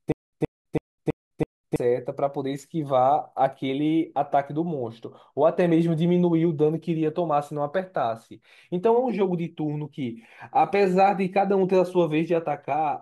certa para poder esquivar aquele ataque do monstro, ou até mesmo diminuir o dano que iria tomar se não apertasse. Então é um jogo de turno que Apesar de cada um ter a sua vez de atacar,